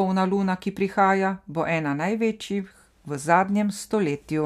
polna luna, ki prihaja, bo ena največjih v zadnjem stoletju.